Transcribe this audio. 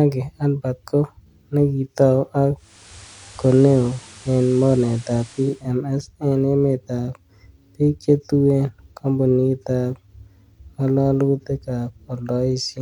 mwangi Albert ko ne kitou ak koneo en mornetab PMS en emetab bik che tuen, kompunitab ngalalutik ab oldoisiet.